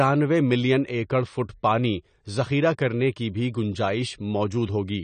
ترانوے ملین ایکڑفٹ پانی ذخیرہ کرنے کی بھی گنجائش موجود ہوگی.